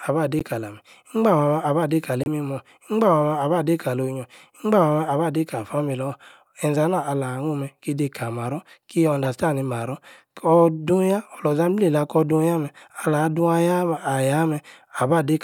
aba-dei-kalam. ngbafwe-ameh aba-dei kali-imimor. ngbafwe-ameh aba-dei kalor-onyior. ngbafwe-ameh. aba-dei ka-familor enȝe-anah. alahnun-meh. ki-dei kali-maror. ki-understandi-maror. kor-dun-yah. oloȝa. mleiya-kor dun-yah meh. ala-dun-ayah-ayameh.